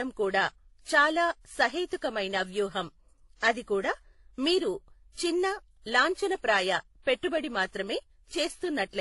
కూడా చాలా సహేతుకమైన వ్యూహం, అదికూడా మీరు చిన్న, లాంఛనప్రాయ పెట్టుబడి మాత్రమే చేస్తున్నట్లయితే.